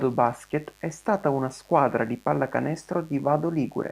Basket è stata una squadra di pallacanestro di Vado Ligure,